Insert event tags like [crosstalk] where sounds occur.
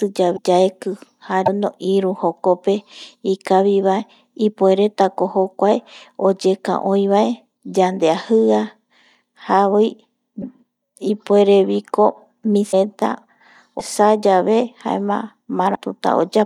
mbaetiyave yaeki jare ñañono iru jokope ikaviva ipueretako jokuae oyeka oi vae yandeajia javoi [hesitation] ipuereviko misiareta oesa yave jaema maratuta oyapo